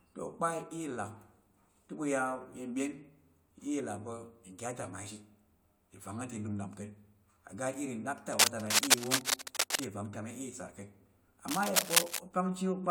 ta i nam lap ka̱t. Oga iri nɗaktak vota na i iya i iye i wongte ivangta i iya i sar ka̱t a mə ayə pa̱ u paigchi okpə